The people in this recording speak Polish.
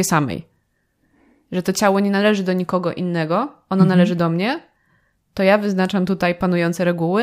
samej. Że to ciało nie należy do nikogo innego, ono mhm. należy do mnie. To ja wyznaczam tutaj panujące reguły,